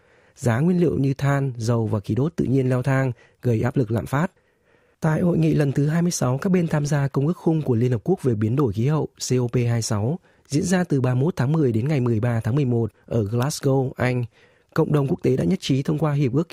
giá nguyên liệu như than, dầu và khí đốt tự nhiên leo thang, gây áp lực lạm phát – Tại hội nghị lần thứ 26 các bên tham gia Công ước Khung của Liên Hợp Quốc về biến đổi khí hậu COP26 diễn ra từ 31 tháng 10 đến ngày 13 tháng 11 ở Glasgow, Anh, cộng đồng quốc tế đã nhất trí thông qua Hiệp ước